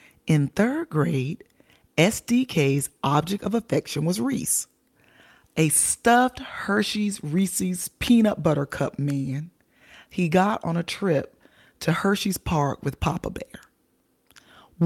In third grade, SDK's object of affection was Reese, a stuffed Hershey's Reese's peanut butter cup man he got on a trip to Hershey's Park with Papa Bear.